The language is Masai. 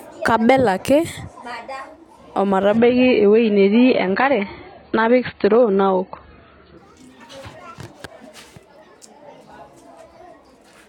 Kabel ake omatabaiki ewuei netii enkare napik straw naok